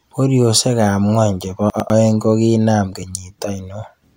Boryosiek ab ng'wony chebo aen'g koginam kenyit ainon